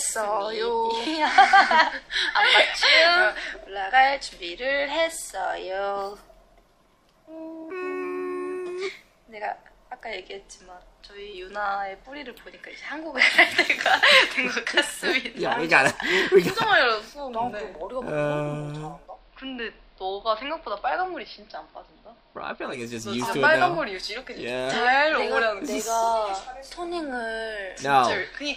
했어요. 안 맞지? 올라갈 준비를 했어요. 내가 아까 얘기했지만 저희 유나의 뿌리를 보니까 이제 한국에 갈 때가 된 것 같습니다. 야, 왜이렇 표정을 열었어. 근 머리가 막 음... 잘한다. 근데 너가 생각보다 빨간물이 진짜 안 빠진다. Bro, I feel like it's just used to it now. 빨간물이 유지 이렇게 yeah. 잘오므려 내가 토닝을 no. 그니까